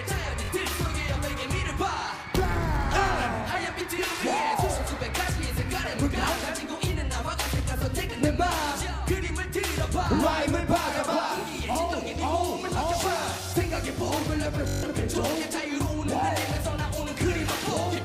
종의 자유로운 흔들림에서 나오는 그림 앞으